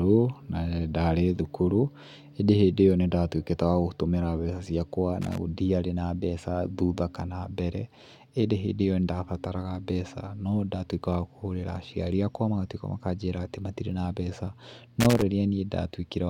na ndarĩ thukuru indĩ ĩyo nĩ ndatuĩkĩte wa gũtũmĩra mbeca ciakwa na gũtiarĩ na mbeca thutha kana mbere. ĩndĩ hĩndĩ ĩyo nĩ ndabataraga mbeca na ndatuĩka wa kũhũrĩra aciari akwa magatuĩka makajĩra atĩ matirĩ na mbeca. No rĩrĩa niĩ ndatuĩkire